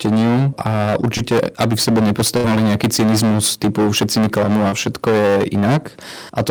znechuteniu a určite, aby v sebe nepostavali nejaký cynizmus typu všetci mi klamú a všetko je inak. A to